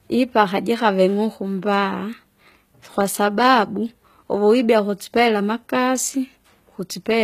ipaka jikave ng'uku mbaa, tu- kwasababu, uvuibea kusipela amakasi, kusipela